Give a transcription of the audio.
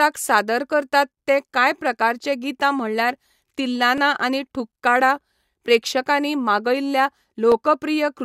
सादर करतात ते कांय प्रकारचे गितां म्हळ्यार तिल्लाना आनी ठुक्काडा, प्रेक्षकांनी मागयल्ल्या लोकप्रिय